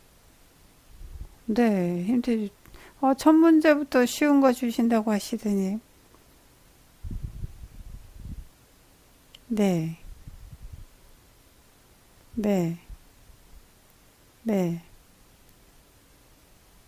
네, 힘들지. 어, 첫 문제부터 쉬운 거 주신다고 하시더니 네, 네, 네.